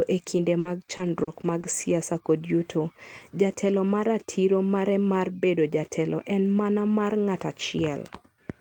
e kinde mag chandruok mag siasa kod yuto, jatelo ma ratiro mare mar bedo jatelo en mana mar ng'at achiel.